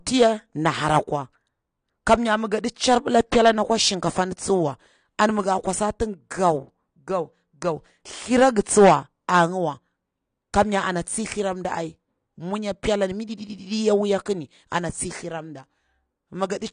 ti yana hara kwa, kamnya mi gaɗi charbila pela na kwa shinkafan wuwa, an mi ga kwasa tin gau, gau thira gi tsuwa ana ngiwa, kam nya ana tsi thira mda ai, munya pelani minidiya wu yaku kini ana tsi thlira mda, mi gaɗi